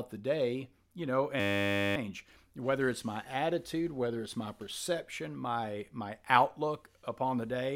the day, you know, and change. Whether it's my attitude, whether it's my perception, my my outlook upon the day